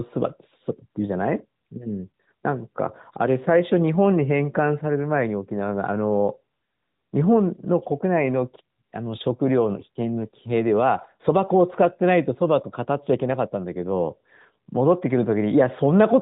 すば、そって言うじゃないうん。なんか、あれ最初日本に返還される前に沖縄が、あの、日本の国内のき、あの食料の危険の騎兵では、そば粉を使ってないとそばと語っちゃいけなかったんだけど、戻ってくるときに、いや、そんなこ